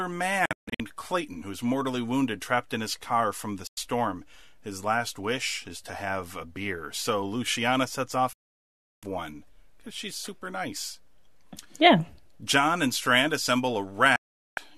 man named Clayton who's mortally wounded, trapped in his car from the storm. His last wish is to have a beer, so Luciana sets off one because she's super nice. Yeah. John and Strand assemble a raft